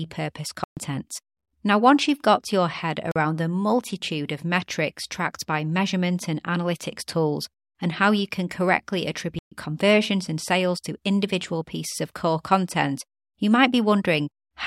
repurposed content. Now, once you've got your head around the multitude of metrics tracked by measurement and analytics tools, and how you can correctly attribute conversions and sales to individual pieces of core content, you might be wondering